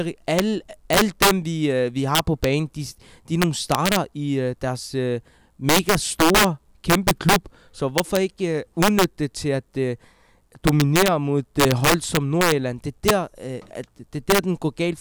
Erik. Alle, alle dem, vi, øh, vi har på banen, de, de er nogle starter i øh, deres øh, mega store, kæmpe klub. Så hvorfor ikke øh, udnytte det til at... Øh, dominere mod det hold som Nordjylland. Det er, der, øh, at, det er der, den går galt